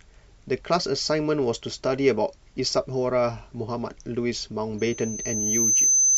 the class assignment was to study about Isadhora Mohamed Louis Mountbatten and You Jin